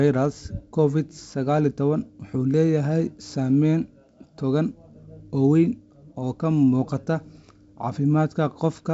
COVID-19 wuxuu leeyahay saameyn togan oo weyn oo ka muuqata caafimaadka qofka